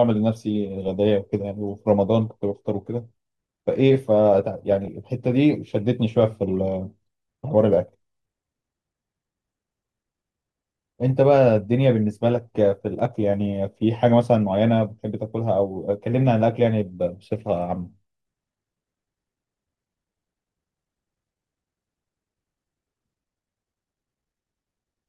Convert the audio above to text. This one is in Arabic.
بعمل لنفسي غداية وكده يعني وفي رمضان كنت بفطر وكده فإيه ف يعني الحتة دي شدتني شوية في ال- في حوار الأكل أنت بقى الدنيا بالنسبة لك في الأكل يعني في حاجة مثلا معينة بتحب تاكلها أو كلمنا عن الأكل يعني بصفة عامة